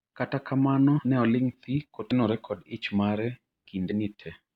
kata kamano ne olong' thi kotenore jod ich mare kindeni te